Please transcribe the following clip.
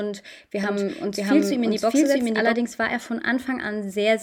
und wir haben uns viel zu ihm in die Box gesetzt. Allerdings war er von Anfang an sehr,